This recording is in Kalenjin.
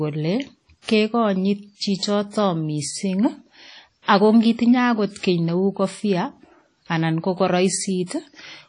kole kekonyit chichito mising' ako ngitinye akot kii neu kofia anan ko koroisit